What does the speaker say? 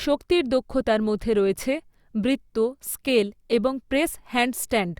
শক্তির দক্ষতার মধ্যে রয়েছে বৃত্ত, স্কেল এবং প্রেস হ্যান্ডস্ট্যান্ড।